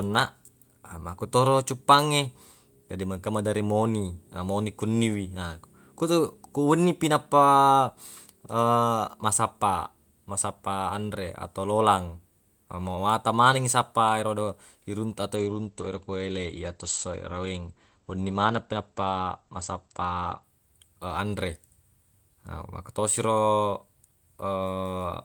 onnaq makkutoro cuppangnge jadi engka maderri moni moni ku wenniwi na kutu ko wennipi nappa massappa massappa anre atau lolang mawatang manengngi sappa erodo irun- atau iruntuq ero ko ele i atau esso araweng wenni maneng pi nappa massappa anre makkutosiro